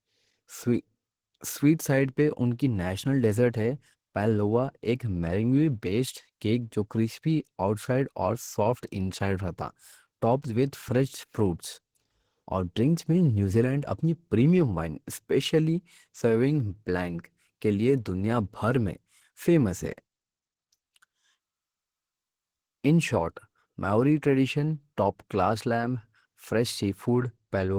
سویٹ سائیڈ پہ ان کی نیشنل ڈیزرٹ ہے پیولوا ایک میرنگ بیسڈ کیک جو کرسپی آؤٹ سائیڈ اور سافٹ انسائیڈ رہتا ٹاپڈ وِد فریش فروٹس اور ڈرنکس میں نیوزی لینڈ اپنی پریمیم وائن سپیشلی سَوینیون بلانک کے لئے دنیا بھر میں فیمس ہے ان شارٹ ماؤری ٹریڈیشن ٹاپ کلاس لیمب فریش سی فوڈ پیولوا